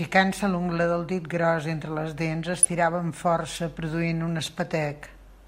ficant-se l'ungla del dit gros entre les dents, estirava amb força, produint un espetec.